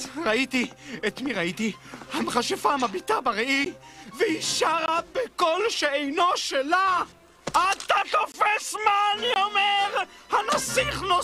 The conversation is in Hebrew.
ראיתי, את מי ראיתי? המכשפה מביטה בראי, והיא שרה בקול שאינו שלה! אתה תופס מה אני אומר? הנסיך